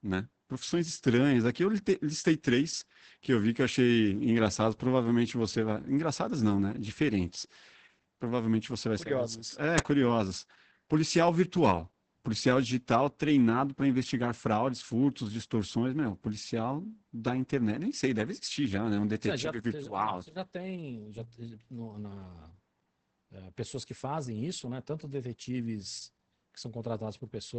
né? profissões estranhas. Aqui eu listei três que eu vi que eu achei engraçadas. Provavelmente você vai. Engraçadas não, né? Diferentes provavelmente você vai curiosas. saber. É, curiosas. Policial virtual. Policial digital treinado para investigar fraudes, furtos, distorções. Meu, policial da internet. Nem sei, deve existir já, né? Um detetive você já, virtual. Você já, você já tem já, no, na, é, pessoas que fazem isso, né? Tanto detetives que são contratados por pessoas